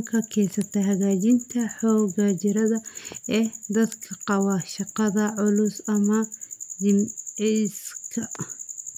ka geysataa hagaajinta xoogga jireed ee dadka qaba shaqada culus ama jimicsiga.